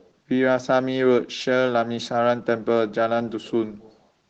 Veerasamy Road sheer Lakshminarayanan Temple Jalan Dusun